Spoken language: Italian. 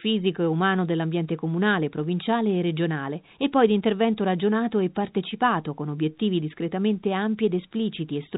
fisico e umano dell'ambiente comunale, provinciale e regionale, e poi di intervento ragionato e partecipato con obiettivi discretamente ampi ed espliciti e